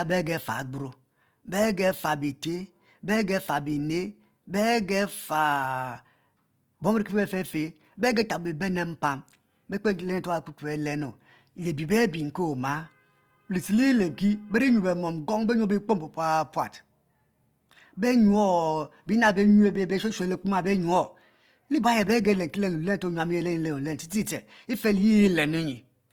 begetu ugburo bege ta bite begefa bine begafa bom abe iri ke befe fe begetubo bibenu mpam bekpe ki belenu abie beh biemki oma beriyue be mom gong benyue bikpong puat puat puat benyuo bena abi be hue linki lenu nyam ste ste ste ife le ye ilenu nyi